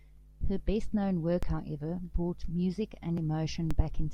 Her best known work however, brought music and emotion back into